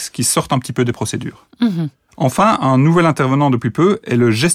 qui sortent un petit peu des procédures. Mhm. Enfin, un nouvel intervenant depuis peu est le gestionnaire